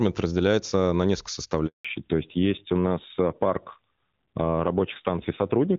разделяется на несколько составляющих. То есть есть у нас э, парк э, рабочих станций сотрудников,